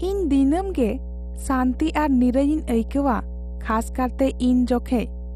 ᱤᱧ ᱫᱤᱱᱟᱹᱢ ᱜᱮ ᱥᱟᱱᱛᱤ ᱟᱨ ᱱᱤᱭᱟᱹᱭᱤᱧ ᱟᱹᱭᱠᱟᱹᱣᱟ ᱠᱷᱟᱥ ᱠᱟᱨᱛᱮ ᱤᱧ ᱡᱚᱠᱷᱮᱡ